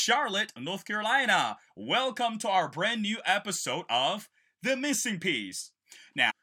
Charlotte, North Carolina. Welcome to our brand new episode of The Missing Piece. Now,